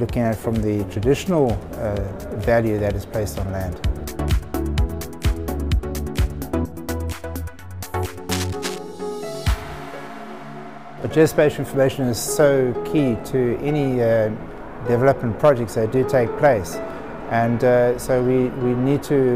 looking at from the traditional value that is placed on land. But geospatial information is so key to any uh, development projects that do take place. And uh, so we, we need to